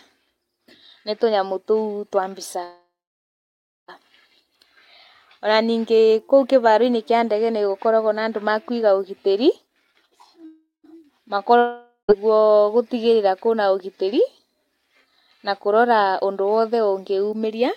nĩ tũnyamũ tũu twa mbica. Ona ningĩ kũu kĩbaro-inĩ kĩa ndege nĩgũkoragwo na andũ makuiga ũgitĩri, makoragwo nĩguo gũtigĩrĩra kwĩna ũgitĩri na kũrora ũndũ wothe ũngĩumĩria